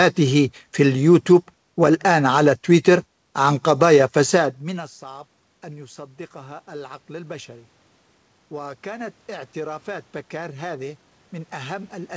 حساباته في اليوتيوب والآن على تويتر عن قضايا فساد من الصعب أن يصدقها العقل البشري وكانت اعترافات بكار هذه من أهم الأسباب